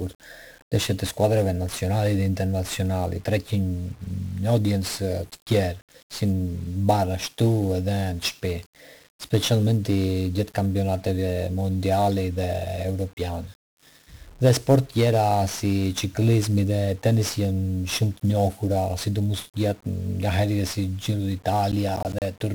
Ndeshjet e skuadrave Nazionali dhe internazionali tërheqin një audiencë të gjerë, si në bare ashtu edhe në shtëpi, specialmente gjatë kampionateve mondiali dhe evropiane. Edhe sporte të tjera si çiklizmi dhe tenisi janë shumë të njohura, sidomos gjatë ngjarjeve si Giro d’Italia dhe